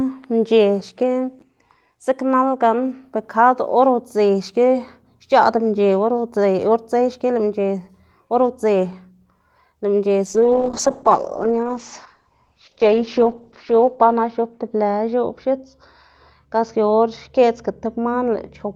mc̲h̲e xki ziknal gan kad or udze xki xc̲h̲aꞌda mc̲h̲e or udze or dze xki lëꞌ mc̲h̲e, or udze lëꞌ mc̲h̲e zu- zubaꞌl ñaz c̲h̲ey x̱ob x̱ob ba nax x̱ob tiblë x̱oꞌb x̱its, kask yu or xkeꞌdzda tib man lëꞌ chop